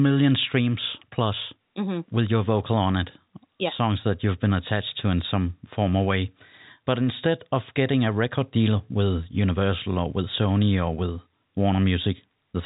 million streams plus mm-hmm. with your vocal on it, yes. songs that you've been attached to in some form or way. But instead of getting a record deal with Universal or with Sony or with Warner Music, the